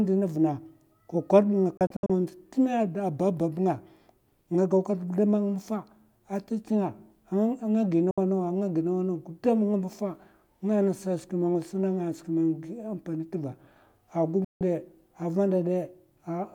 zlina vn gudam. a ng'maf gudam nga gaw zlina vna t'kokor ba kat nga ndzt ti'nga ba babb nga. nga kat gudam ng'mafa ata chi'nga a gi nawa nawa, nga gi nawa nawa gudam ng mafa nènga ngasa skwi man nga suna nga, skwi man a gi ampani tva, a gugum dè, a vanda dè,